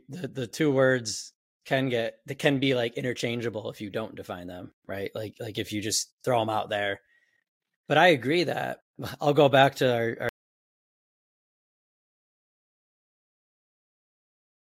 the, the two words can get they can be like interchangeable if you don't define them, right? Like like if you just throw them out there. But I agree that I'll go back to our, our